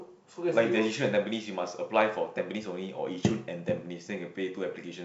like the issue at Tampines you must apply for Tampines only or Yishun and Tampines then you can pay two application